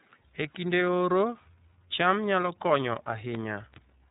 E kinde oro, cham nyalo konyo ahinya